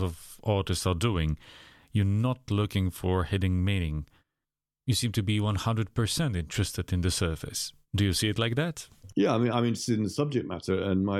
of artists are doing. You're not looking for hidden meaning. You seem to be 100% interested in the surface. Do you see it like that? Yeah, I mean, I'm interested in the subject matter and my